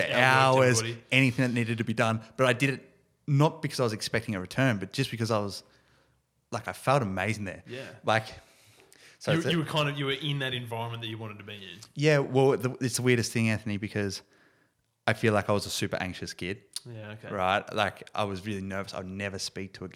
hours, anything that needed to be done. But I did it not because I was expecting a return, but just because I was like I felt amazing there. Yeah. Like so you, you were kind of you were in that environment that you wanted to be in. Yeah, well, the, it's the weirdest thing, Anthony, because I feel like I was a super anxious kid. Yeah. Okay. Right. Like I was really nervous. I'd never speak to a